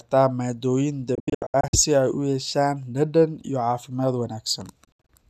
kartaa maaddooyin dabiici ah si ay u yeeshaan dhadhan iyo caafimaad wanaagsan.